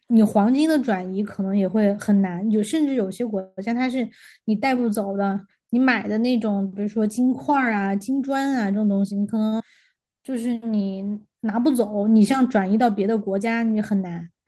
你黄金的转移可能也会很难，有甚至有些国家它是你带不走的，你买的那种，比如说金块儿啊、金砖啊这种东西，你可能就是你拿不走，你像转移到别的国家你很难，